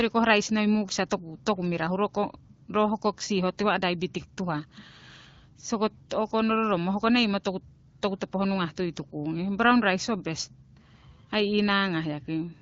koh rais noi mukisa toku toku mirahu roko ro hoko siiho tiwa' diabetic tuhah soko o'konororomo hoko neimo toku topo honungah tui tukung. Braun rais ho best aii inangah yaki